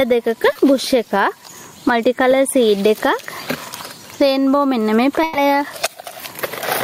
දෙකක බුෂ් එකක්, multi colour seed එකක්, රේන්බෝ මෙන්න මේ පැලය.